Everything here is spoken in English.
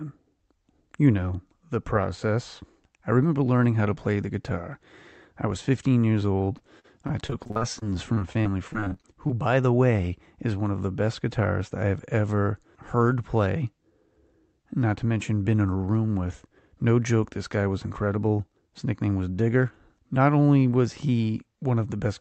You know, the process. I remember learning how to play the guitar. I was 15 years old, and I took lessons from a family friend who, by the way, is one of the best guitarists I have ever heard play, not to mention been in a room with. No joke, this guy was incredible. His nickname was Digger. Not only was he one of the best